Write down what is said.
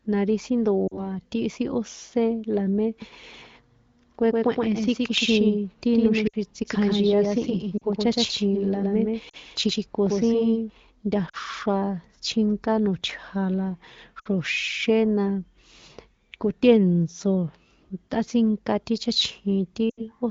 na ri sin ndoa ti sin óse la mé kuékuéhe sin kixin, ti noxin tsikjanchia sin ijnko cháchjin la mé tjiko sin ntaxra tjinká noṭja̱ la xro̱xé na kotèntso̱ tꞌatsinka ti cháchjin ti